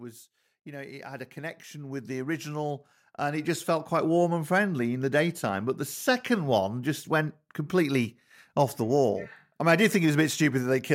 was you know it had a connection with the original, and it just felt quite warm and friendly in the daytime. But the second one just went completely off the wall. I mean, I did think it was a bit stupid that they